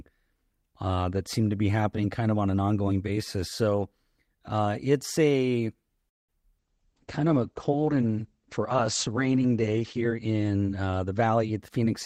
uh, that seem to be happening kind of on an ongoing basis. So uh, it's a kind of a cold and for us raining day here in uh, the valley, the Phoenix